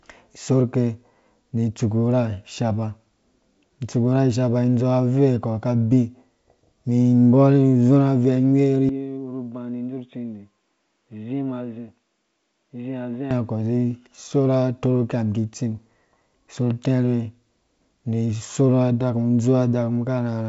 sorke nĩ tsukutha ishaba tsukurha ishaba nĩ dzɔu avee ha kɔ ka ibĩ mĩ bɔrhe ĩzũrhã avee igwee ru-ru- bã nĩ dzurh tsĩndĩ zĩ mã zɛ zĩ azɛ hã na kɔ izĩ sorh atorho kiya mĩki tsĩm sorh tɛrhe nĩ sorh ada-kum dzu adakum ka rhɛrhã